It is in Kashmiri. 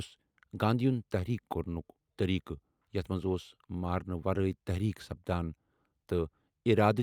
گانٛدھی یُن تٔحریٖک کَرنُک طٔریٖقہٕ یَتھ مَنٛز اوس مارنہٕ وَرٲے تٔحریٖک سَپدان، تہٕ اِرادٕ